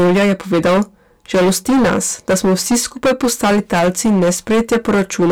Mevlja je povedal: 'Žalosti nas, da smo vsi skupaj postali talci nesprejetja proračuna